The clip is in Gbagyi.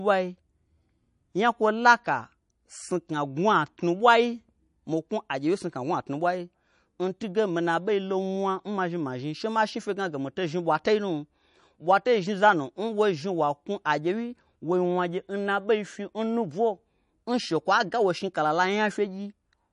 ɓwai nyakwo laka snukna gnwua tnu ɓwai mi knwu agyewyi snukna gnwatnu ɓwai n tuge mina ɓei lo nmwa n mazhni mazhni she ma shni. fyegna ge mitei zhni ɓwatei nu ɓwatei zhni oza nu n wozhni wa knwu agyewyi woi wna gye n naɓei fyi n nu ɓwo n shekwoa ga wo shni kalala nya fyegyi